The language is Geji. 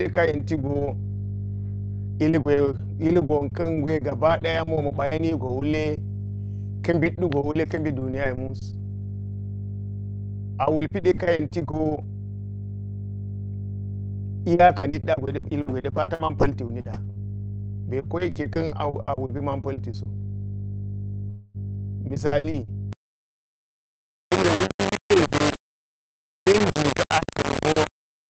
la yentigo, ilgwe ilgw kan gwe gabadaya, p mabg yenigo wule kabit wugo wule kabi duniyaru mus. A wulpide ka yentigo iyaka niyda gwede ilgwede taman paltiwu niɗa be koyekkenkan a wulpi man paltiso misali kune wulpi nikdiude tendi ga all